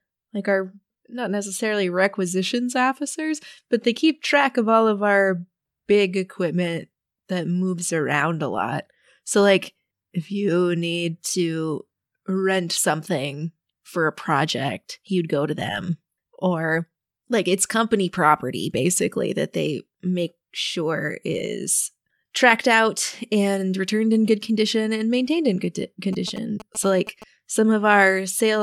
like our not necessarily requisitions officers, but they keep track of all of our big equipment that moves around a lot. So, like, if you need to rent something for a project, you'd go to them. Or, like, it's company property, basically, that they make sure is tracked out and returned in good condition and maintained in good condition. So, like, some of our sales